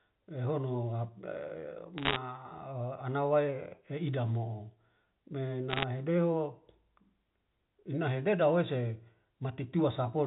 anawai idamo'o me nahedeo inadede dawese matitiwa